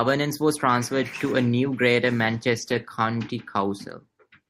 governance was transferred to the new Greater Manchester County Council.